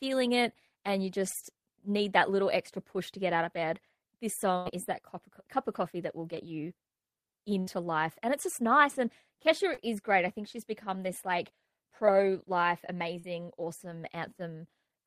feeling it and you just need that little extra push to get out of bed. This song is that cup of, cup of coffee that will get you into life, and it's just nice. And Kesha is great. I think she's become this like pro life, amazing, awesome anthem